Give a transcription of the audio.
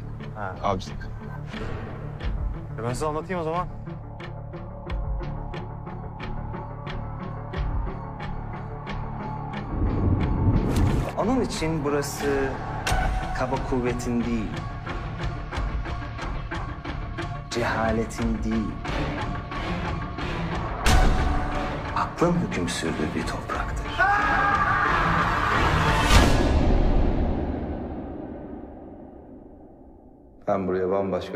ha. avcılık. E ben size anlatayım o zaman. Onun için burası kaba kuvvetin değil. Cehaletin değil. Aklın hüküm sürdüğü bir toprak. Ben buraya bambaşka